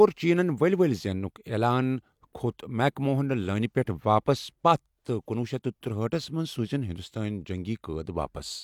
کوٚر چینن ؤلہِ ؤلہِ زینٛنُک عیلان، كھو٘ت میک موہن لٲنہِ پٮ۪ٹھ واپس پتھ تہٕ کنۄہ شیتھ تُرہاٹھ ٹھس منٛز سوُزِن ہندوستٲنیہِ جنگی قٲد واپس ۔